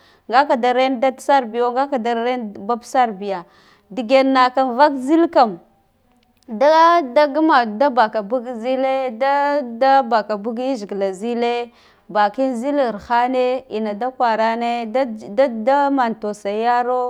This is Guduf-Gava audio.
ngaka da ren daddsarbiyo ngada ren babbsabiya dige naka vak zil kam daa, da nguma da baka bug zile da da baka bug yizgila zile baka bugin zil irhane ina da kwarane da j dadd da man taiyaro